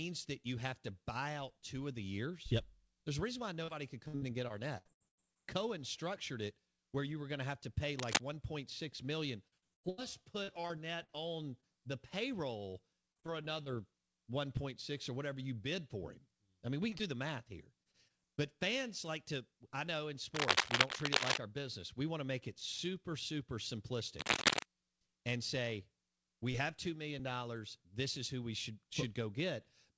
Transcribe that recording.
means that you have to buy out two of the years. Yep. There's a reason why nobody could come in and get Arnett. Cohen structured it where you were going to have to pay like 1.6 million plus put Arnett on the payroll for another 1.6 or whatever you bid for him. I mean, we can do the math here. But fans like to, I know in sports, we don't treat it like our business. We want to make it super, super simplistic and say, we have $2 million. This is who we should, should go get.